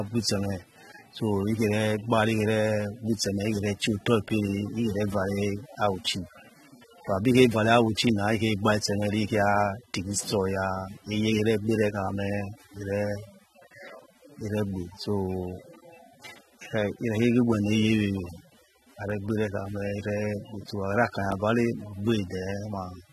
meyagbitseme ikhere chiotolpere ikherevare afe ikherevare avchi wabi khevare auchi na ilehe gbaise mere itsgi store ya eyaarege nekhameh iregbe so irekhegewe nieya wewe aregberekhameh so ukarakanya vare ugbe than ma